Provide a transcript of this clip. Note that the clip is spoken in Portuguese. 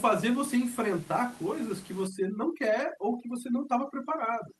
fazer você enfrentar coisas que você não quer ou que você não estava preparado.